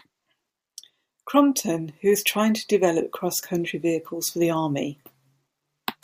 Crompton, who was trying to develop cross-country vehicles for the Army.